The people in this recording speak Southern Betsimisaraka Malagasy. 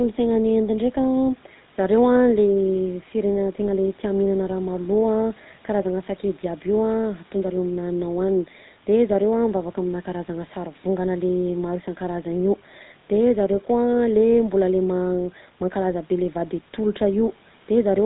any Inde ndreka a zareo a le firenena tena le tià mihinana raha malaho a karazana sakay jiaby io a ataonjareo amina hanina hoanina de zareo a mivavaka amina karazana sarivongana le maro isan-karazany io de zareo koa le mbola le man- mankalaza be le vady atolotra io de zareo